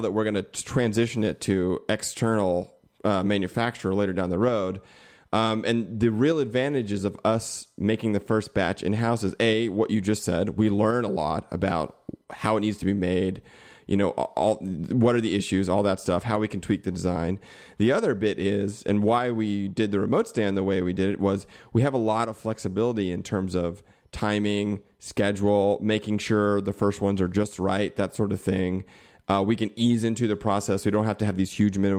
that we're going to transition it to external uh, manufacturer later down the road um, and the real advantages of us making the first batch in house is a what you just said. We learn a lot about how it needs to be made, you know, all what are the issues, all that stuff, how we can tweak the design. The other bit is, and why we did the remote stand the way we did it was we have a lot of flexibility in terms of timing, schedule, making sure the first ones are just right, that sort of thing. Uh, we can ease into the process. We don't have to have these huge minimum